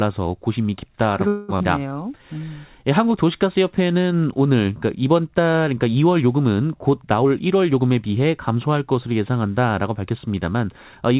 올라서 고심이 깊다라고 그렇겠네요. 합니다. 음. 예, 한국도시가스협회는 오늘 그러니까 이번 달 그러니까 2월 요금은 곧 나올 1월 요금에 비해 감소할 것으로 예상한다라고 밝혔습니다만 어,